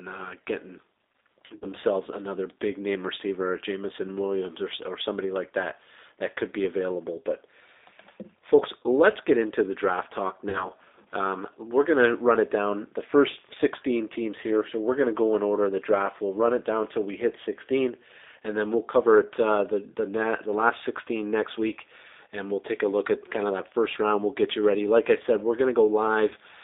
uh, getting themselves another big name receiver, Jameson Williams or or somebody like that that could be available. But folks, let's get into the draft talk now. Um, we're gonna run it down the first 16 teams here, so we're gonna go in order of the draft. We'll run it down till we hit 16, and then we'll cover it uh, the the, nat- the last 16 next week and we'll take a look at kind of that first round. We'll get you ready. Like I said, we're going to go live